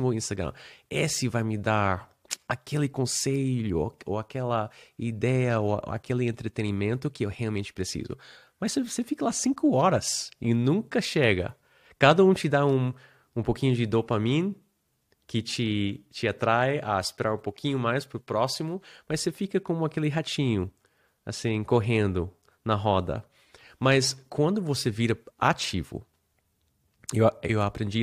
Instagram, esse vai me dar aquele conselho, ou, ou aquela ideia, ou, ou aquele entretenimento que eu realmente preciso. Mas você fica lá cinco horas e nunca chega. Cada um te dá um, um pouquinho de dopamina que te, te atrai a esperar um pouquinho mais pro próximo, mas você fica como aquele ratinho, assim, correndo na roda. Mas quando você vira ativo, eu, eu aprendi